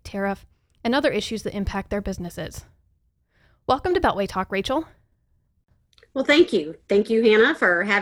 tariff, and other issues that impact their businesses. Welcome to Beltway Talk, Rachel. Well, thank you. Thank you, Hannah, for